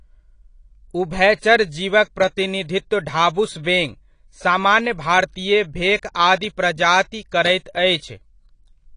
उभयचर जीवक प्रतिनिधित्व ढाबुस बेङ, सामान्य भारतीय भेक आदि प्रजाति करैत अछि।